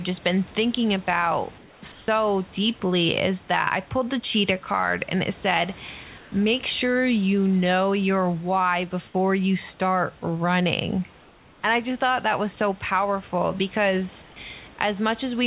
just been thinking about so deeply is that I pulled the cheetah card and it said, make sure you know your why before you start running. And I just thought that was so powerful because as much as we